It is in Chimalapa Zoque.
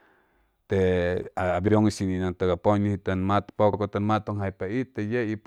te avion shininʉ pʉñʉji tʉn poco tʉn matʉŋpa itʉ yei